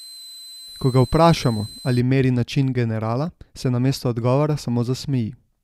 Ko ga vprašamo, ali meri na čin generala, se namesto odgovora samo zasmeji.